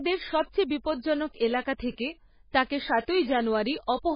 সবচেয়ে বিপজ্জনক এলাকা থেকে তাকে সাতই জানুয়ারি